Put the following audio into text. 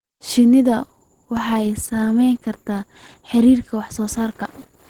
Shinnidu waxay saameyn kartaa heerarka wax soo saarka.